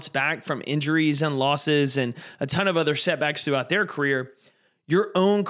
back from injuries and losses and a ton of other setbacks throughout their career, your own